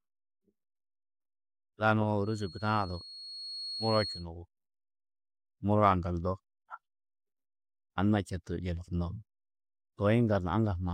lanuwo ôroze guda-ã du muro čunubu, muro aŋgaldo, anna četu yerčunno. Toi yiŋgaldu aŋgal hunã